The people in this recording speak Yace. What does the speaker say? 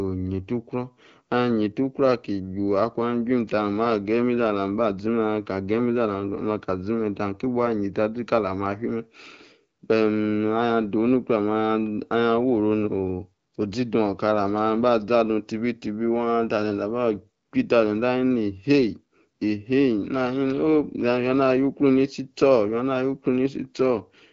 nyeitu- kruor ahia nyeitu- ukraor aki- ju. akuan chwuim tah. mah geyi meizi alamba- zi meh. ahia- kah geyi meizi alamba- zimeh alam ka zi mehtah inka bua nyeita zi- kala mah ah- fii meh. kpeem anhia do'h nu- kruor ah- meh. ahia woro no. ozidu okara meh, ahia bah- zadu, tibi- tibi waahn tah. zen- zen abi- chwui- tah. zen-zen ani eihei. nani ooop e- wianah yu- kruor inisi tchor!! ewian- ah yuknor i nisi tchor,